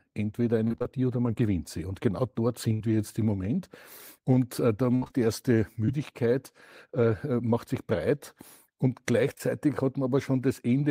entweder eine Partie oder man gewinnt sie. Und genau dort sind wir jetzt im Moment. Und äh, da macht die erste Müdigkeit, äh, äh, macht sich breit. Und gleichzeitig hat man aber schon das Ende